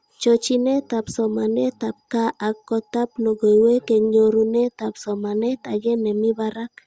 Chochinetab somanet ab gaa ak kotab logoiwek eng nyorunetab somanet ake nemi barak